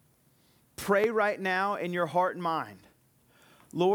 pray right now in your heart and mind Lord,